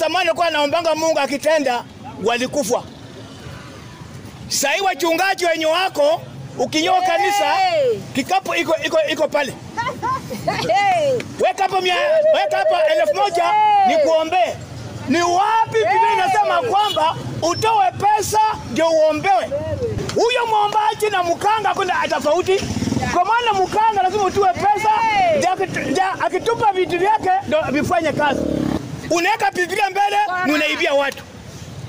zamani walikuwa wanaombanga Mungu akitenda, walikufa. Sahii wachungaji wenye wako Ukinyoa kanisa kikapu iko iko iko pale. Weka hapo mia, weka hapo elfu moja ni kuombee. Ni wapi Biblia inasema kwamba utoe pesa ndio uombewe? Huyo mwombaji na mkanga kwenda tofauti, kwa maana mkanga lazima utoe pesa ndio akitupa vitu vyake ndio vifanye kazi. Unaweka Biblia mbele, unaibia watu.